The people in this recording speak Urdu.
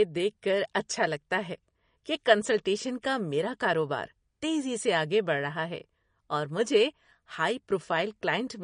دیکھ کر اچھا لگتا ہے کہ کنسلٹیشن کا میرا کاروبار تیزی سے آگے بڑھا ہے اور مجھے ہائی پروفائل کلائنٹ